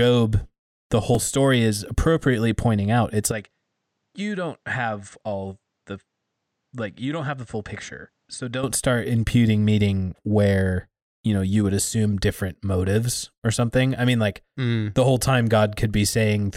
Job the whole story is appropriately pointing out. It's like you don't have all the like you don't have the full picture. So don't start imputing meaning where you know you would assume different motives or something. I mean, like mm. the whole time God could be saying